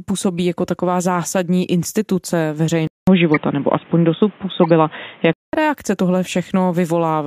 působí jako taková zásadní instituce veřejného života, nebo aspoň dosud působila. Jaké reakce tohle všechno vyvolává